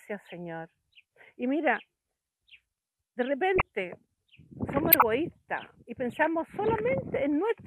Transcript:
Señor. Y mira, de repente somos egoístas y pensamos solamente en nuestra